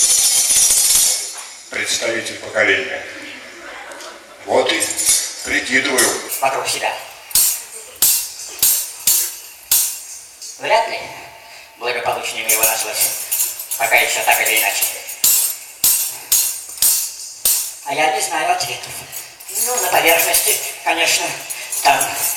представитель поколения. Вот и прикидываю вокруг себя. точно так или иначе. А я не знаю ответов. Ну, на поверхности, конечно, там